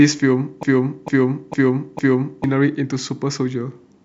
these film machinery into super soldier